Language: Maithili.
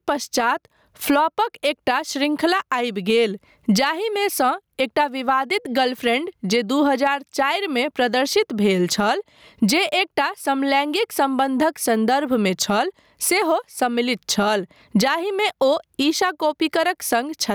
पश्चात फ्लॉपक एकटा शृंखला आबि गेल, जाहिमे सँ एकटा विवादित गर्लफ्रेन्ड जे दू हजार चारि मे प्रदर्शित भेल छल , जे एकटा समलैङ्गिक सम्बन्धक सन्दर्भमे छल, सेहो सम्मिलित छल, जाहिमे ओ ईशा कोप्पिकरक सङ्ग